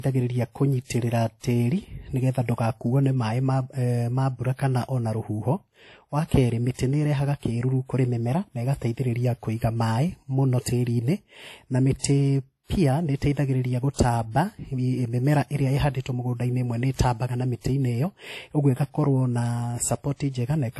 ĩteithagĩrĩria kũnyitĩrĩra tĩri, nĩgetha ndũgakuo ni maĩ ma, ma mbura kana ona rũhuho, wakerĩ mĩtĩ nĩ ĩrehaga kĩruru kũrĩ mĩmera na ĩgateithĩrĩrĩa kũiga maĩ mũno tĩri-inĩ, na mĩtĩ pia nĩ ĩteithagĩrĩria gũtamba mĩmera ĩrĩa ĩhandĩtwo mũgũnda-inĩ ĩmwe nĩ ĩtambaga na mĩtĩ-inĩ ĩyo ũguo ĩgakorwo na support njega na